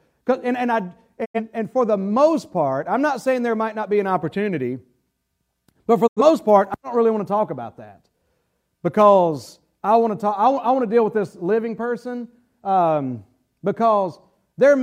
and and I and and for the most part, I'm not saying there might not be an opportunity, but for most part, I don't really want to talk about that because I want to talk. I, I want to deal with this living person um, because there